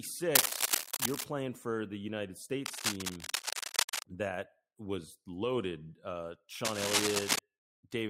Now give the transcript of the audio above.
86, you're playing for the United States team that was loaded. Uh, Sean Elliott, David